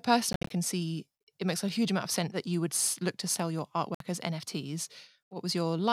personally can see it makes a huge amount of sense that you would look to sell your artwork as NFTs. What was your light